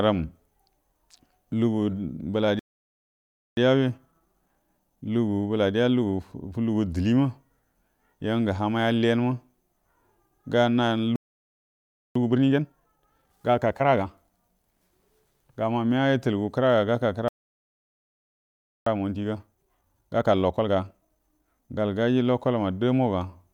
lugu bəla diabə, lugu bəla dia lugu dəliəma, yuo ngə hamay alliyən ma ga a lugu birnin gyen gaka kəra ga gama mia yatəal gu kəra ga gaka monti ga, gaka lekol ga gal gaji lekolma dumu ga,